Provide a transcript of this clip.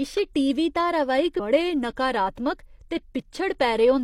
किश टीवी धारावाहिक बड़े नकारात्मक ते पिच्छड़ पैरे